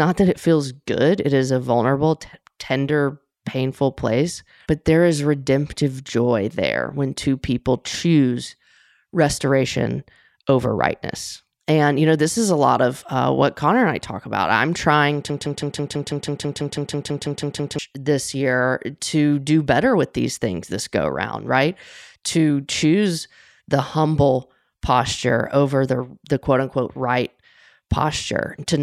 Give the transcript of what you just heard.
not that it feels good. It is a vulnerable, t- tender, painful place, but there is redemptive joy there when two people choose restoration over rightness. And, you know, this is a lot of uh, what Connor and I talk about. I'm trying to this year to do better with these things this go around, right? To choose the humble posture over the, the quote unquote right posture, to